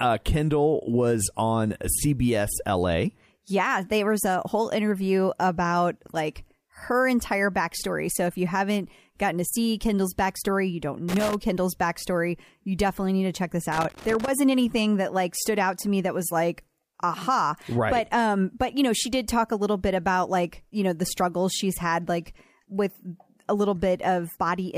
uh, Kendall was on CBS LA. Yeah, there was a whole interview about like her entire backstory. So if you haven't gotten to see Kendall's backstory, you don't know Kendall's backstory, you definitely need to check this out. There wasn't anything that like stood out to me that was like, aha. Right. But um, but you know, she did talk a little bit about like, you know, the struggles she's had like with a little bit of body